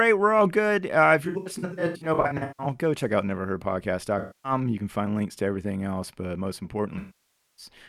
We're all good. Uh, if you're listening to this, you know by now, go check out neverheardpodcast.com. You can find links to everything else, but most importantly,